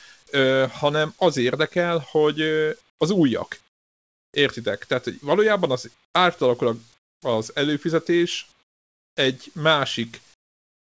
ö, hanem az érdekel, hogy az újak. Értitek? Tehát valójában az általakul az előfizetés egy másik